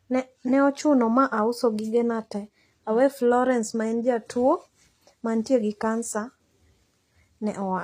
ne ochuno ma auso gigena te, Awa Florence ma en jatuo mantie gi kansa ne